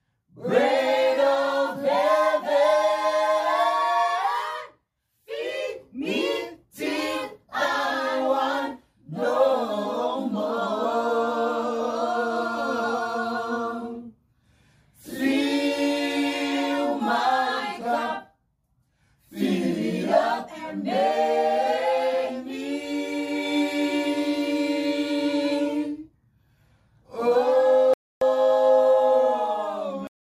Fill my cup, fill it up and make